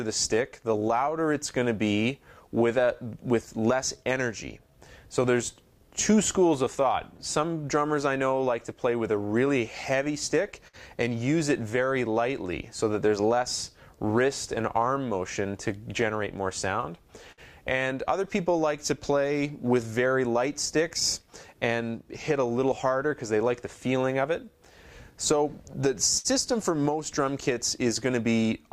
the stick, the louder it's going to be with, a, with less energy. So there's two schools of thought. Some drummers I know like to play with a really heavy stick and use it very lightly so that there's less wrist and arm motion to generate more sound. And other people like to play with very light sticks and hit a little harder because they like the feeling of it. So the system for most drum kits is going to be